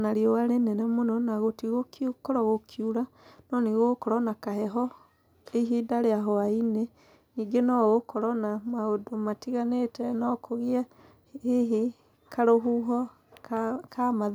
na riũa rĩnene mũno, na gũtigũkorwo gũkiura, no nĩ gũgũkorwo na kaheho ihinda rĩa hwainĩ. Ningĩ no gũgũkorwo na maũndũ matiganĩte, no kũgĩe hihi karũhuho ka ka